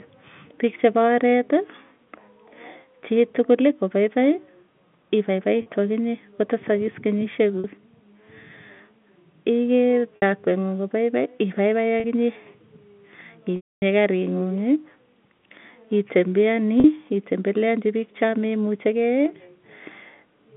piik chepo oreti chitukul kopaipai ipaipaitu akinye kotesakis kenyisyek kuuk, iker lakwenguung kopaipai ipaipai akinye itinye kari nguung'i. Itembeani itembeleanchi piik chaa meemuchikei